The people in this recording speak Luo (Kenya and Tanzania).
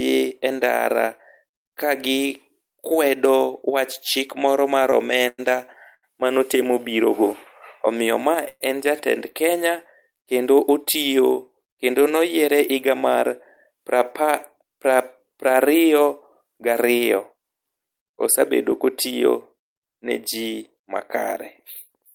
e ndara ka gi kwedo wach chik moro mar omenda mano temo biro go ,omiyo ma en jatend kenya kendo otiyo kendo noyiere e higa mar pra par pra riyo gariyo ,osebedo kotiyo ne ji makare,.